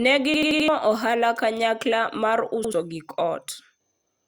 ne gitimo ohala kanyakla mar uso gik ot